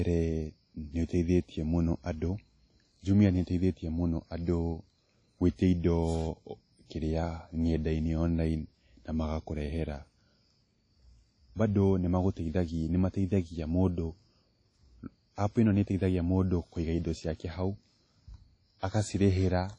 mbere nĩ ũteithĩtie mũno andũ, jumia nĩ iteithĩtie mũno andũ gũĩtia indo kĩrĩa, ng'endainĩ na magakũrehera. Bado nĩ mateithagia mũndũ, app ĩno nĩ ĩteithagia mũndũ kũĩga indo ciake hau agacirĩhĩra